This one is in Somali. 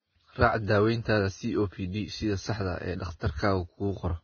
Raac daawayntaada COPD sida saxda ah ee dhakhtarkaagu kuu qoro.